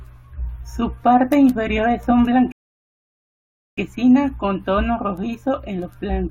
Sus partes inferiores son blanquecinas con tonos rojizos en los flancos.